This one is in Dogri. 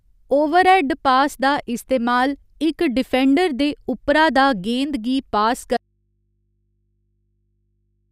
ओवरहेड पास दा इस्तेमाल इक डिफेंडर दे उप्परा दा गेंद गी पास